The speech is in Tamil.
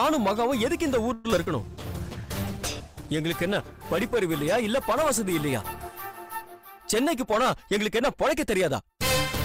நானும் மகாவும் எதுக்கு இந்த ஊர்ல இருக்கணும் எங்களுக்கு என்ன படிப்பறிவு இல்லையா இல்ல பண வசதி இல்லையா சென்னைக்கு போனா எங்களுக்கு என்ன பொழைக்க தெரியாதா